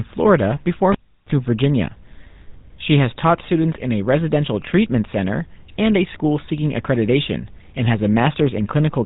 Florida before to Virginia. She has taught students in a residential treatment center and a school seeking accreditation and has a master's in clinical